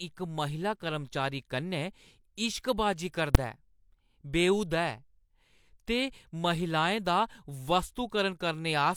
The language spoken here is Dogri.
इक महिला कर्मचारी कन्नै इश्कबाजी करदा ऐ, बेहूदा ऐ ते महिलाएं दा वस्तुकरण करनेआस्तै